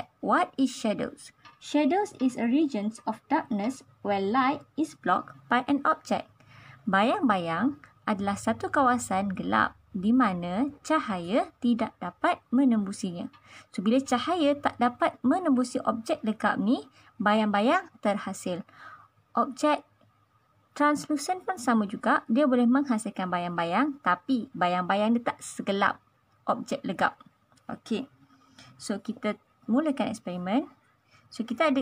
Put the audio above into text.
what is shadows? Shadows is a region of darkness where light is blocked by an object. Bayang-bayang adalah satu kawasan gelap di mana cahaya tidak dapat menembusinya. So, bila cahaya tak dapat menembusi objek dekat ni, bayang-bayang terhasil. Objek Translucent pun sama juga, dia boleh menghasilkan bayang-bayang tapi bayang-bayang dia tak segelap objek legap. Okey. So kita mulakan eksperimen. So kita ada